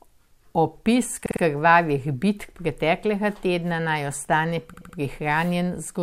Opis krvavih bitk preteklega tedna naj ostane prihranjen